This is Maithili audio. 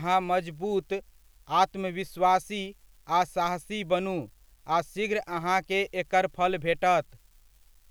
अहाँ मजबूत, आत्मविश्वासी आ साहसी बनू आ शीघ्र अहाँकेँ एकर फल भेटत।